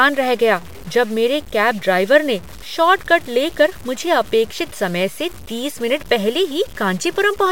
रह गया जब मेरे कैब ड्राइवर ने शॉर्टकट लेकर मुझे अपेक्षित समय से तीस मिनट पहले ही कांचीपुरम